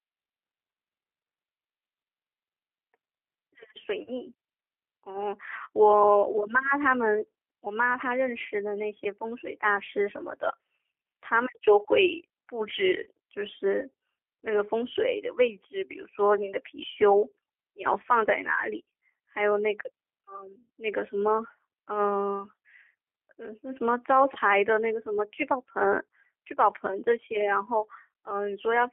水逆？哦，我我妈他们，我妈她认识的那些风水大师什么的，他们就会布置，就是那个风水的位置，比如说你的貔貅你要放在哪里，还有那个，嗯，那个什么，嗯，嗯，是什么招财的那个什么聚宝盆、聚宝盆这些，然后，嗯，你说要